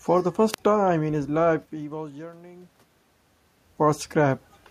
For the first time in his life he was yearning for a scrap.